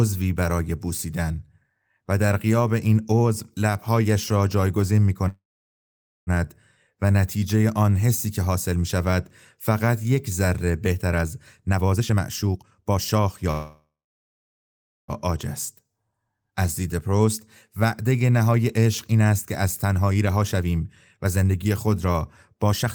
عضوی برای بوسیدن و در قیاب این عضو لبهایش را جایگزین می کند و نتیجه آن حسی که حاصل می شود فقط یک ذره بهتر از نوازش معشوق با شاخ یا آج است. از دید پروست وعده نهای عشق این است که از تنهایی رها شویم و زندگی خود را با شخص